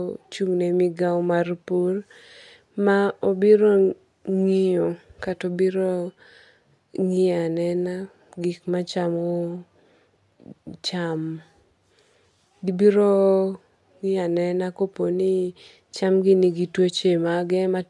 ochug'ne migao mar pur ma obiro ng'iyo kata obiro ng'iyo anena gik machamo cham. Gi biro ng'iyo anena koponi chamgi ni gi tuoche mage